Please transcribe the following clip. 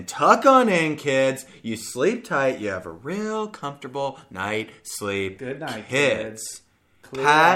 Tuck on in, kids. You sleep tight. You have a real comfortable night sleep. Good night, kids. kids. Clear Pat,